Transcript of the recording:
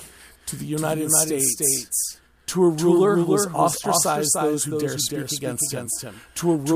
to the United States to a ruler who has ostracized those who dare speak against him. To